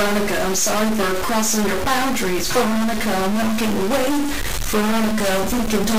Veronica, I'm sorry for crossing your boundaries. Veronica, I'm walking away. Veronica, we can talk